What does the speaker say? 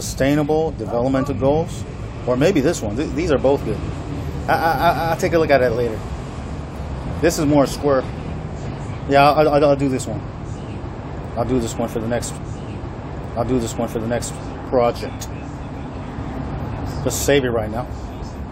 sustainable developmental goals, or maybe this one. Th these are both good. I, I, I'll take a look at it later. This is more square. Yeah, I, I, I'll do this one. I'll do this one for the next project. Let's save it right now.